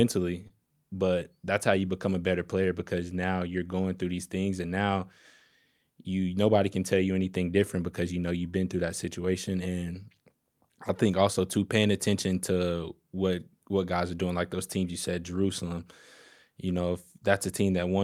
mentally. But that's how you become a better player because now you're going through these things, and now you nobody can tell you anything different because you know you've been through that situation and I think also too paying attention to what what guys are doing like those teams you said Jerusalem you know if that's a team that wants